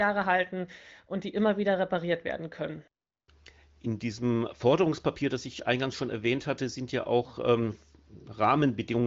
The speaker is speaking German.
Jahre halten und die immer wieder repariert werden können. In diesem Forderungspapier, das ich eingangs schon erwähnt hatte, sind ja auch ähm, Rahmenbedingungen,